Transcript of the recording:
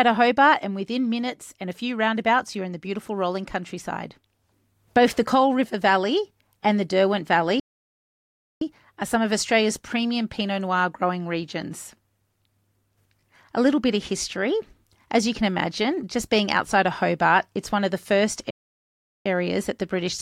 of Hobart and within minutes and a few roundabouts, you're in the beautiful rolling countryside. Both the Coal River Valley and the Derwent Valley are some of Australia's premium Pinot Noir growing regions. A little bit of history. As you can imagine, just being outside of Hobart, it's one of the first areas that the British